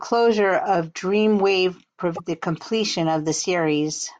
closure of Dreamwave prevented the completion of the series.